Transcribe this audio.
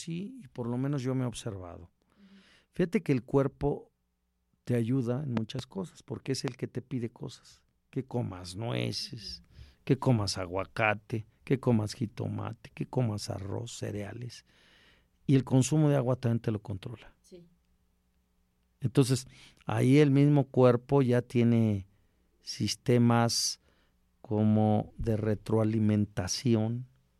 así y por lo menos yo me he observado. Fíjate que el cuerpo te ayuda en muchas cosas porque es el que te pide cosas. Que comas nueces, que comas aguacate, que comas jitomate, que comas arroz, cereales. Y el consumo de agua también te lo controla. Sí. Entonces, ahí el mismo cuerpo ya tiene sistemas como de retroalimentación